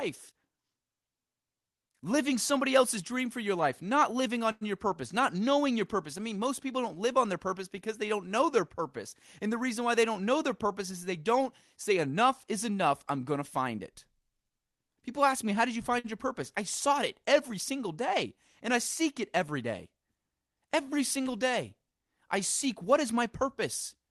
life, living somebody else's dream for your life, not living on your purpose, not knowing your purpose. I mean, most people don't live on their purpose because they don't know their purpose. And the reason why they don't know their purpose is they don't say, enough is enough, I'm going to find it. People ask me, How did you find your purpose? I sought it every single day, and I seek it every day. Every single day, I seek what is my purpose?